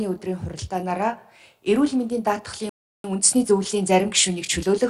өдрийн хуралдаанаараа эрүүл мэндийн даатгалын үндэсний зөвлөлийн зарим гишүүнийг чөлөөлөх,